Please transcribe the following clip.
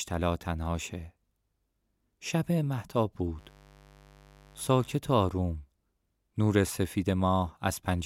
چشتلا تنها شه. شب محتاب بود. ساکت آروم. نور سفید ماه از